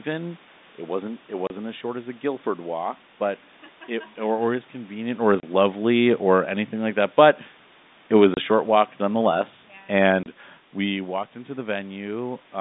even. It wasn't. It wasn't as short as a Guilford walk, but it, or, or is convenient or is lovely or anything like that. But it was a short walk nonetheless. Yeah. And we walked into the venue